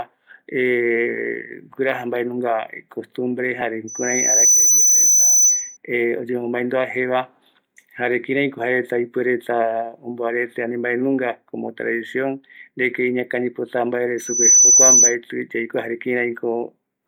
ortoxa jare oime jaereta itradiccion jaeko meskel jei jae jokua jaereta jeko jare ma